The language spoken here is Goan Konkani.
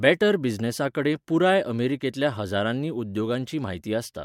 बॅटर बिझनेसाकडेन पुराय अमेरिकेंतल्या हज्जारांनी उद्येगांची म्हायती आसता.